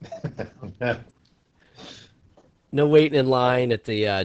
no waiting in line at the uh,